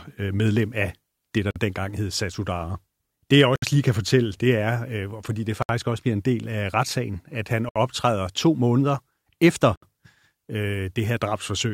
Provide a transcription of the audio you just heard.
øh, medlem af det, der dengang hed Satsudara. Det jeg også lige kan fortælle, det er, øh, fordi det faktisk også bliver en del af retssagen, at han optræder to måneder efter øh, det her drabsforsøg,